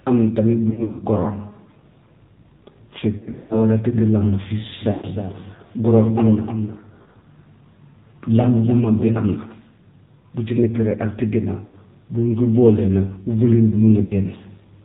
am na tamit bu ñuy wax goron. Bu fekkee dangaa war a tëgg làmb fii si salle bi goron am na, làmb bu mag bi am na, bu ci nekk rek ak tëginam, bu ñu boolee nag volume bi mun na génn,